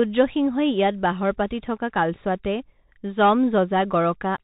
ৰুদ্ৰ সিংহই ইয়াত বাহৰ পাতি থকা কালচোৱাতে যম যজা গৰকা